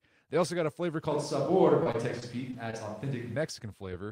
They also got a flavor called Sabor by Texas Pete, adds authentic Mexican flavor,